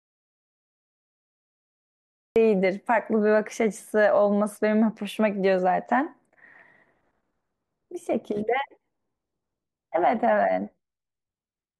iyidir. Farklı bir bakış açısı olması benim hep hoşuma gidiyor zaten. Bir şekilde evet evet.